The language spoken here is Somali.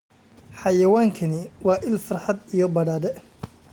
Xayawaankani waa il farxad iyo badhaadhe.